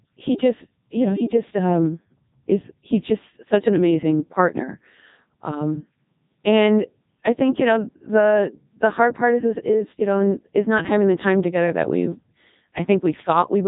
he just you know, he just um, is he's just such an amazing partner. Um, and I think you know the the hard part is is you know is not having the time together that we I think we thought we would